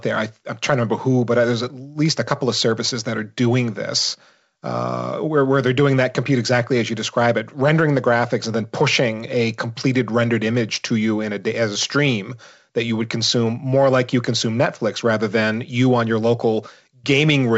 there. I, am trying to remember who, but uh, there's at least a couple of services that are doing this uh, where, where they're doing that compute exactly as you describe it, rendering the graphics and then pushing a completed rendered image to you in a as a stream that you would consume more like you consume Netflix rather than you on your local gaming